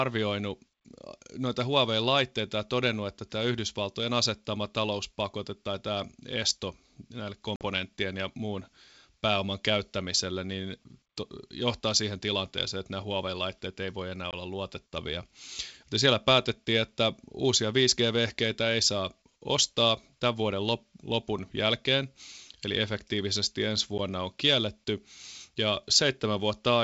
arvioinut äh, noita Huawei-laitteita ja todennut, että tämä Yhdysvaltojen asettama talouspakote tai tämä esto näille komponenttien ja muun pääoman käyttämiselle, niin to, johtaa siihen tilanteeseen, että nämä Huawei-laitteet ei voi enää olla luotettavia. Ja siellä päätettiin, että uusia 5G-vehkeitä ei saa ostaa tämän vuoden lopun jälkeen, eli efektiivisesti ensi vuonna on kielletty, ja seitsemän vuotta